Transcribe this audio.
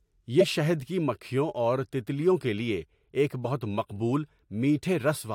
یہ شھد كى مكھېوں اور تیتلیوں کے لیے ایک بہت مقبول مېٹھے رس